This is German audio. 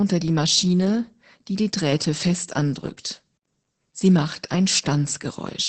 unter die Maschine, die die Drähte fest andrückt. Sie macht ein Stanzgeräusch.